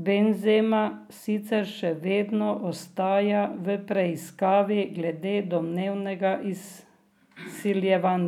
Benzema sicer še vedno ostaja v preiskavi glede domnevnega izsiljevanja.